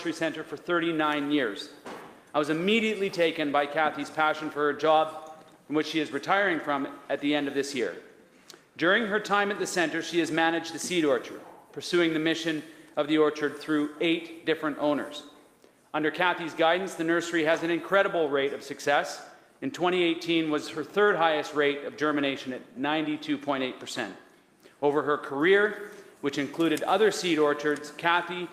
Centre for 39 years. I was immediately taken by Cathy's passion for her job, from which she is retiring from at the end of this year. During her time at the centre, she has managed the seed orchard, pursuing the mission of the orchard through eight different owners. Under Cathy's guidance, the nursery has an incredible rate of success. In 2018 was her third highest rate of germination at 92.8%. Over her career, which included other seed orchards, Cathy